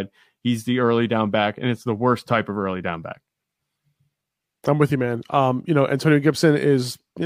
He's the early down back, and it's the worst type of early down back. I'm with you, man. Um, you know, Antonio Gibson is, you